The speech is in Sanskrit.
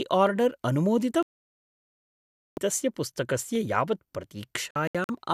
प्रिआर्डर् अनुमोदितम्, यस्यैतस्य पुस्तकस्य यावत् प्रतीक्षायाम्